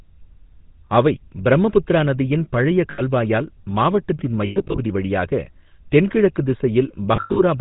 அவை பிரம்மபுத்திரா நதியின் பழைய கால்வாயால் மாவட்டத்தின் மையப்பகுதி வழியாக தென்கிழக்கு திசையில் பஹதூராபாத்